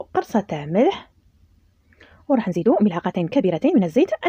قرصه تاع ملح وراح نزيدو ملعقتين كبيرتين من الزيت